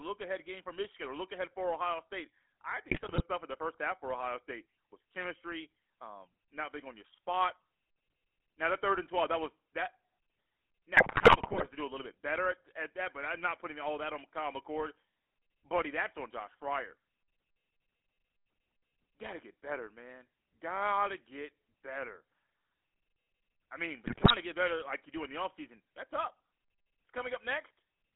a look ahead game for Michigan or look ahead for Ohio State. I think some of the stuff in the first half for Ohio State was chemistry, um, not big on your spot. Now the third and twelve, that was that. Now Kyle McCord has to do a little bit better at, at that, but I'm not putting all that on Kyle McCord, buddy. That's on Josh Fryer. Gotta get better, man. Gotta get better. I mean, but the time to get better, like you do in the offseason, that's up. It's coming up next